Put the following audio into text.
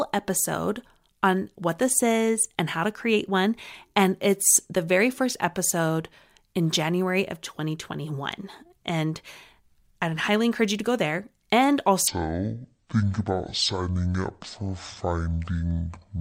episode on what this is and how to create one, and it's the very first episode in January of 2021. And I'd highly encourage you to go there. And also think about signing up for Finding